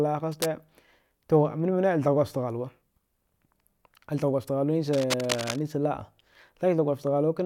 kla. a hazta to manne manne a thgha gwadjgaft ghalwa, athgha gwadjgaft halwa nichaa nich la. a thghaika thgha gwadjgaft ghalwa